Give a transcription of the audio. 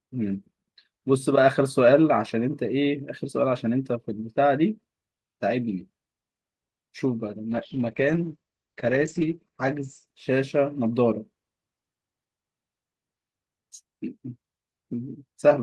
مم. بص بقى آخر سؤال عشان أنت إيه آخر سؤال عشان أنت في البتاعة دي تعبني شوف بقى ده، م- مكان كراسي حجز شاشة نضارة مم. سهلة